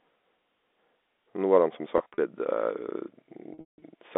Nå har han som sagt blitt